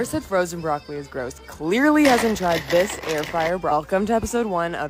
said frozen broccoli is gross clearly hasn't tried this air fryer Welcome to episode one of